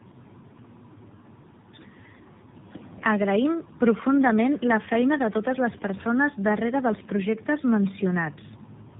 Agraïm profundament la feina de totes les persones darrere dels projectes mencionats.